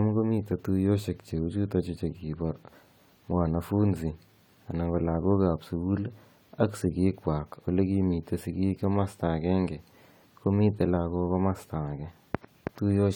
tuyoshek che u chutachu che kipa wanafunzi anan ko lagook ap sukul ak sikiikwak ole kimitei sikiik komasta agenge komitei lagook komasta age.